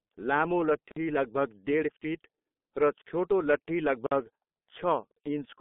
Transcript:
लामो लठ्ठी लगभग डेढ फिट र छोटो लट्ठी लगभग छ इन्चको